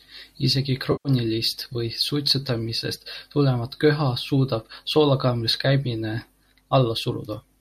Isegi kroonilist või suitsetamisest tulenevat köha suudab soolakambris käimine alla suruda.